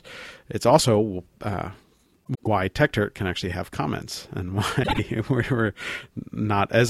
It's also uh, why TechDirt can actually have comments and why we're not as